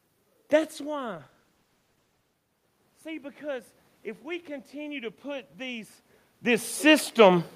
That's why. See, because if we continue to put these, this system